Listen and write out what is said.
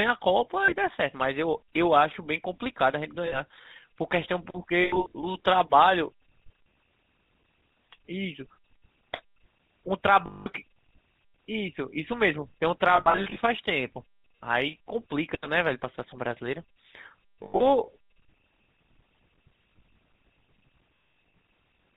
ganhe a Copa dê certo, mas eu, eu acho bem complicado a gente ganhar. Por questão, porque o, o trabalho. Isso. Um trabalho que. Isso, isso mesmo. Tem um trabalho que faz tempo. Aí complica, né, velho, pra seleção brasileira. Ou.